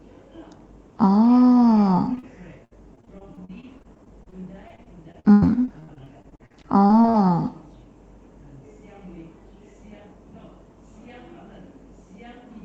oh mm oh